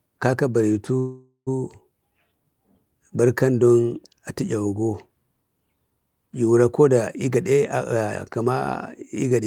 kaka baritu barkan don atu, yawago yuware koda i gaɗe kəma igade